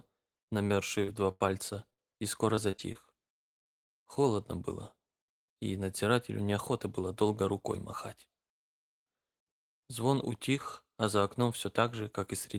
намерзшие в два пальца, и скоро затих. Холодно было, и натирателю неохота было долго рукой махать. Звон утих, а за окном все так же, как и среди